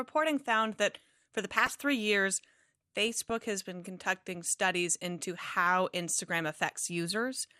reporting found that for the past three years, Facebook has been conducting studies into how Instagram affects users,